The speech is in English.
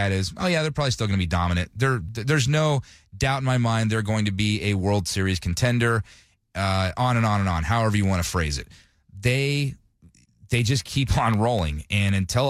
at as, oh yeah, they're probably still going to be dominant. There, there's no doubt in my mind they're going to be a World Series contender. Uh, on and on and on, however you want to phrase it. They they just keep on rolling, and until